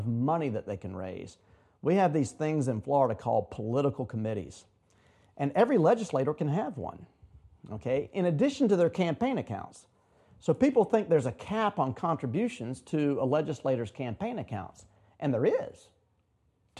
money that they can raise. We have these things in Florida called political committees. And every legislator can have one, okay, in addition to their campaign accounts. So people think there's a cap on contributions to a legislator's campaign accounts, and there is